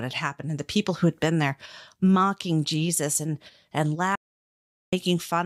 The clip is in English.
had happened, and the people who had been there mocking Jesus and, and laughing making fun